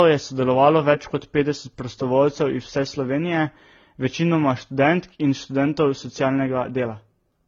je sodelovalo več kot petdeset prostovoljcev iz vse Slovenije, večinoma študentk in študentov socialnega dela.